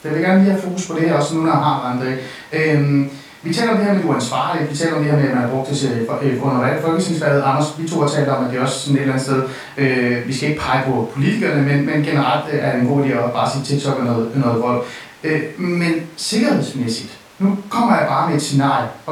for jeg vil gerne lige have fokus på det her også nu, når jeg har det andre. Øh, vi taler om det her med det uansvarligt, vi taler om det her med, at man har brugt det til øh, for, øh, under valg, folketingsvalget. Anders, vi to har talt om, at det er også sådan et eller andet sted, øh, vi skal ikke pege på politikerne, men, men generelt øh, er det en god idé at bare sige TikTok er noget, noget vold. Øh, men sikkerhedsmæssigt, nu kommer jeg bare med et scenarie, og